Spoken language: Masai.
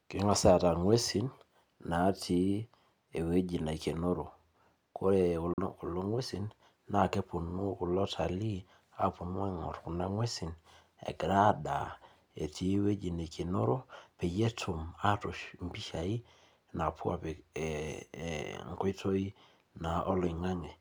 Keng'as aata nguesin natii ewueji naikenoro. Ore kulo nguesin, naa kepuonu kulo watalii aapuonu aing'or, Kuna nguesin egira adaa, etii ewueji neikenoro, peyie etum atoosh mpishai, ee enkoitoi naa oloingang'e,